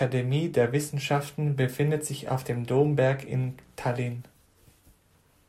Akademie der Wissenschaften befindet sich auf dem Domberg in Tallinn.